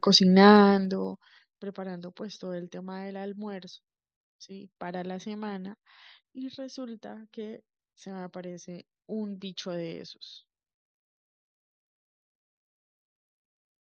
cocinando, preparando pues todo el tema del almuerzo, ¿sí? Para la semana y resulta que se me aparece un bicho de esos.